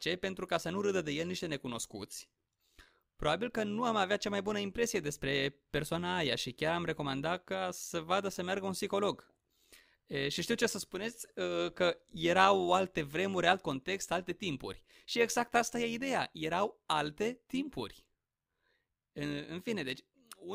pentru ca să nu râdă de el niște necunoscuți, Probabil că nu am avea cea mai bună impresie despre persoana aia și chiar am recomandat ca să vadă să meargă un psiholog. E, și știu ce să spuneți, că erau alte vremuri, alt context, alte timpuri. Și exact asta e ideea, erau alte timpuri. În, în fine, deci,